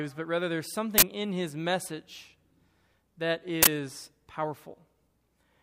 but rather there's something in his message that is powerful,